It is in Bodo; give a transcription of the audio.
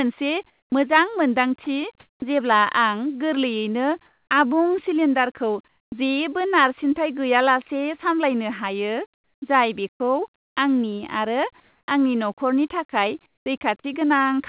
मोनसे मोजां मोन्दांथि जेब्ला आं गोरलैयैनो आबुं सिलिन्डारखौ जेबो नारसिनथाय गैयालासे सामलायनो हायो, जाय बेखौ आंनि आरो आंनि नखरनि थाखाय रैखाथिगोनां